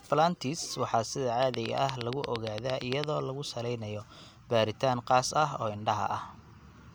planitis waxaa sida caadiga ah lagu ogaadaa iyadoo lagu salaynayo baaritaan khaas ah oo indhaha ah.